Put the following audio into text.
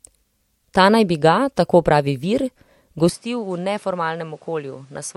Ta naj bi ga, tako pravi vir, gostil v neformalnem okolju, na